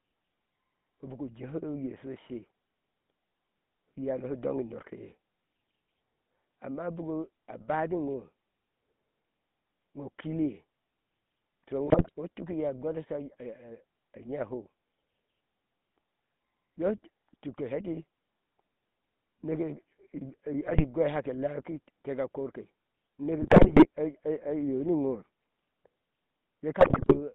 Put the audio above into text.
biku jehi oye shoshe iyono she dɔŋhi norke ye amma buku aba ati ɲo kili to ŋo ŋo utuki iye a gwana shu anyia a hou yɔ tuk ke hɛ ati neke ati igwe ohake ela ki tɛka korke uneuke ko kaa yoniŋo yeka doka